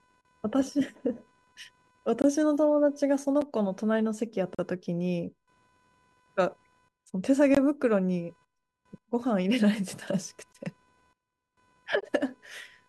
私、私の友達がその子の隣の席やった時に、か、その手提げ袋にご飯入れられてたらしくて。